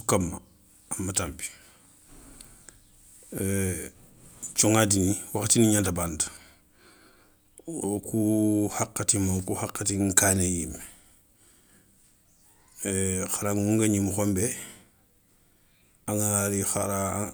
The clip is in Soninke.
kama ama tampi. héé joŋandini wakhatini gnanta bana ta. O ku khakhatingha o kou khakhaatini nkaane yimé. kharaŋou ngagni mokho nbe, an gana ri khara